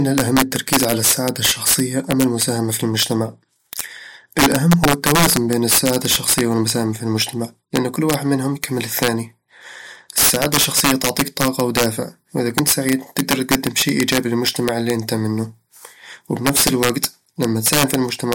الأهم التركيز على السعادة الشخصية أم المساهمة في المجتمع؟ الأهم هو التوازن بين السعادة الشخصية والمساهمة في المجتمع، لأن كل واحد منهم يكمل الثاني السعادة الشخصية تعطيك طاقة ودافع، وإذا كنت سعيد، تقدر تقدم شيء إيجابي للمجتمع اللي أنت منه وبنفس الوقت، لما تساهم في المجتمع،